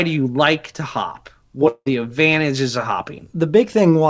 do you like to hop? What the advantages of hopping? The big thing why